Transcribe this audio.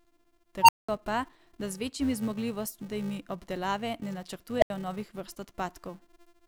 pa, da z večjimi zmogljivostmi obdelave ne načrtujejo novih vrst odpadkov.